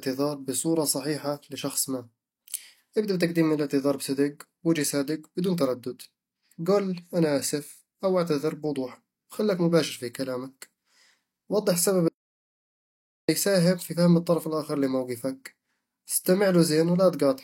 الاعتذار بصورة صحيحة لشخص ما. ابدأ بتقديم الاعتذار بصدق وبوجه صادق بدون تردد قل "أنا آسف" أو "أعتذر" بوضوح، وخلك مباشر في كلامك وضح سبب يساهم في فهم الطرف الآخر لموقفك استمع له زين ولا تقاطعه،